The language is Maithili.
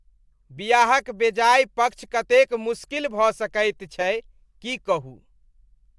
बियाहक बेजाय पक्ष कतेक मुश्किल भऽ सकैत छै, की कहू?